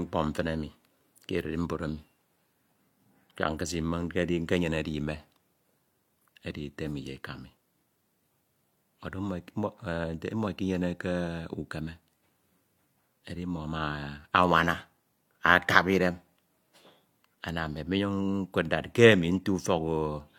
mkpo mfin yenede ime nte ete mi ye eka mi otho mmo ikinyeneke ukeme edi mmo ana anwana akabi idem anam ami nyuñ nkid that ke emi ntu ufọk